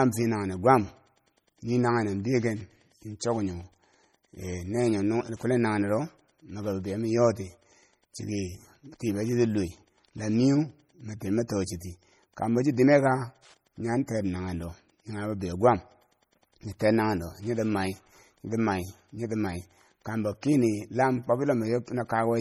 fiye nanghe ne gwam nii nagheneu beghen nchok nyo di nyo di ne nyo kulen naghenero miki bibeiyo manyoti chiki tibe chike luwoi lamiu mi tim mi too chiti kambo chidib me kaa nyan ter naghendo kanghe bibeiyo gwab nyi ter naghen do nyitimai nyitimai nyitimai kambo keni lam kob chilombo yob na kakuko